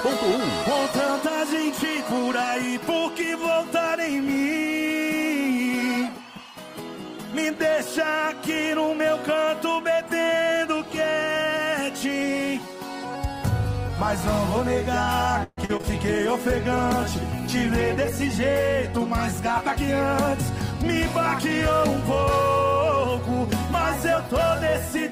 Com tanta gente por aí, por que voltar em mim? Me deixa aqui no meu canto bebendo quietinho. É Mas não vou negar que eu fiquei ofegante. Te ver desse jeito, mais gata que antes. Me